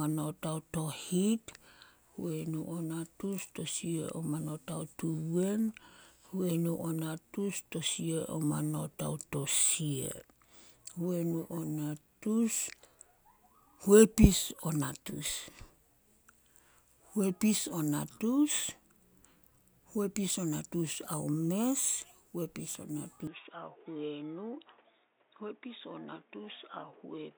manot ao tohit, huenu o natus tosia o manot ao tuwen, huenu o natus tosia o manot ao tosia, huepis o natus. Huepus o natis ao mes, huepis o natus ao huenu, huepis o